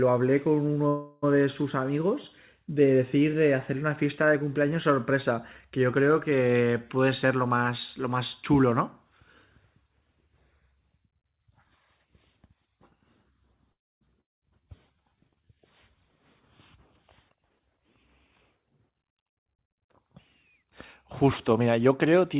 lo hablé con uno de sus amigos de decir de hacer una fiesta de cumpleaños sorpresa, que yo creo que puede ser lo más, lo más chulo, ¿no? Justo, mira, yo creo,